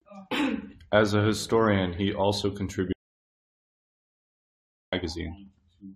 As a historian he also contributed magazine.